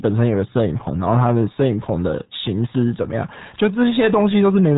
本身有个摄影棚，然后他的摄影棚的形式是怎么样？就这些东西都是美